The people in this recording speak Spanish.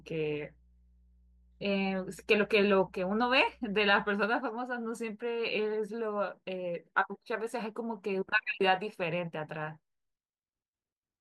que, eh, que lo que lo que uno ve de las personas famosas no siempre es lo, eh, a- muchas veces hay como que una realidad diferente atrás.